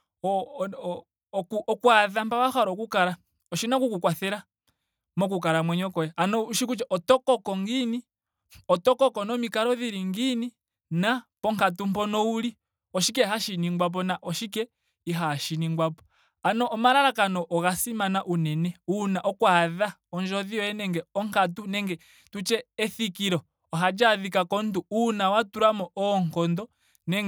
o- o- okwaadha mpa wa hala oku kala oshina oku ku kwathela moku kalamwenyo koye. Ano owushi kutya oto koko ngiini. oto koko nomikalo dhili ngiini na ponkatu mpoka wuli oshike hashi ningwa po na oshike ihaashi ningwa po. Ano omalalakano oga simana unene uuna okwaadha ondjodhi yoye nenge onkatu nenge tu tye ethikilo ohal adhika komuntu uuna wwa tulapo oonkondo nenge